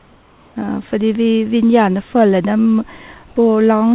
Fordi vi vil gjerne følge dem på lang